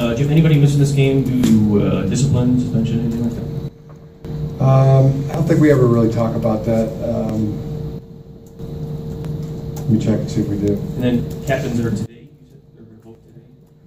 Uh, do you have anybody missing this game due to uh, discipline, suspension, anything like that? Um, I don't think we ever really talk about that. Um, let me check and see if we do. And then captains are today, you said, they're revoked today?